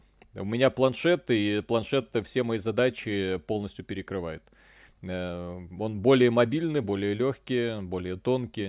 У меня планшет, и планшет все мои задачи полностью перекрывает. Э, он более мобильный, более легкий, более тонкий.